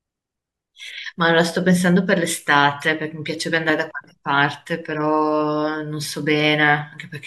Ma la sto pensando per l'estate, perché mi piacerebbe andare da qualche parte, però non so bene, anche